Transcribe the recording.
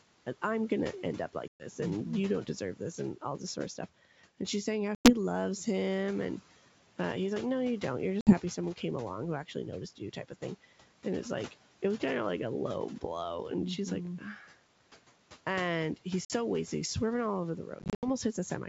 uh, I'm going to end up like this and mm-hmm. you don't deserve this and all this sort of stuff. And she's saying how loves him. And uh, he's like, no, you don't. You're just happy someone came along who actually noticed you type of thing. And it's like, it was kind of like a low blow. And mm-hmm. she's like, mm-hmm. and he's so wasted. He's swerving all over the road. He almost hits a semi